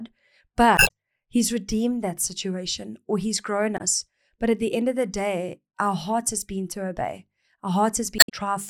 but he's redeemed that situation or he's grown us. But at the end of the day, our heart has been to obey. Our heart has been try